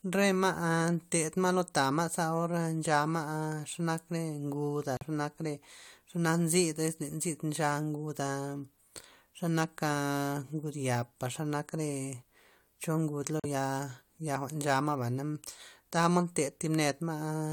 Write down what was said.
Re ma' nted ma' lo tama' zaor nchama' xe nak re nguda xe nak re xe nak nzid, iz nzid ncha ngud xanaka ngud yapa xanak re cho ngud lo ya', ya' jwa'n nchamaba' tamod nted thib ned ma'